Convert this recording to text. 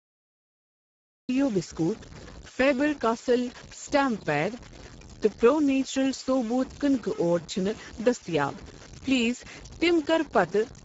Oreo biscuit ,Faber Castell stamp pad تہٕ pro nature ثوبوٗت کٕنکہٕ اوٹ چھِنہٕ دٔستِیاب ، پلیز تِم کر پتہٕ